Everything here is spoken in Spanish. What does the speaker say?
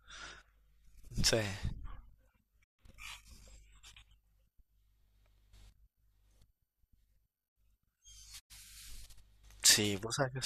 Sí, sí, vos sabés que